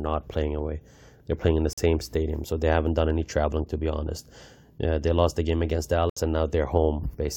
not playing away. They're playing in the same stadium, so they haven't done any traveling to be honest. they lost the game against Dallas, and now they're home